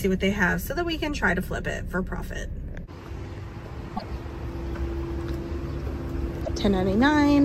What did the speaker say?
see what they have so that we can try to flip it for profit. 1099